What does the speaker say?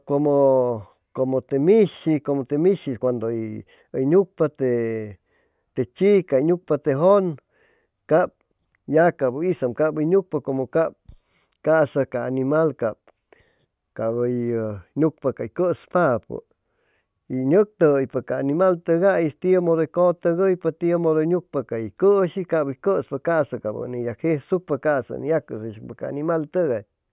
cumu te mi'shi cumu te mi'shi cuandu uy nucpa te chi'ca te jun ya cab uy isa'am cab uy nucpa cumu cab casa ca animal cab uyu nnucpa ca cuspapu y nuclujuuipa ca animal tiu mudu uy cutuguypa tiu mudu uy nucpa cay cu'shi cab uy cuspa casa un ya jesucpa casa u ni yacushucpa ca animal tugay